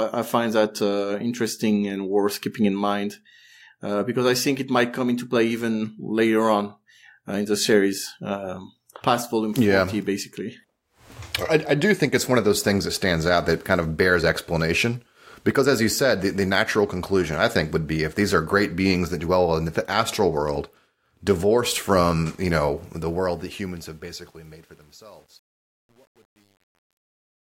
I, I find that uh, interesting and worth keeping in mind uh, because I think it might come into play even later on uh, in the series, um, past volume 40, yeah. basically. I, I, do think it's one of those things that stands out that kind of bears explanation. Because, as you said, the, the natural conclusion, I think, would be if these are great beings that dwell in the astral world, divorced from, you know, the world that humans have basically made for themselves – what would be the reason for that